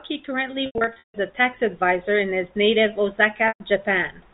currently works as a tax advisor in his native Osaka, Japan.